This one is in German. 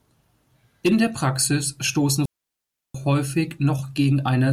In der Praxis stoßen häufig noch gegen eine